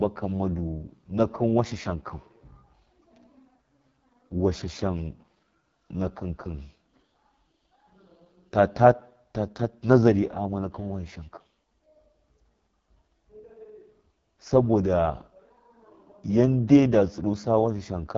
baka mma nakɨ washa shakɨ washashan nakɨ ta. ta nazari agnama washashankɨ saboda yaddai da tsiru sa washashanka